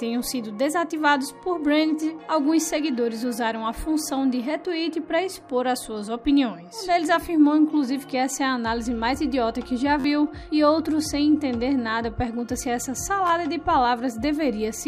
tenham sido desativados por Brandt, alguns seguidores usaram a função de retweet para expor as suas opiniões. Um deles afirmou, inclusive, que essa é a análise mais mais idiota que já viu, e outro, sem entender nada, pergunta se essa salada de palavras deveria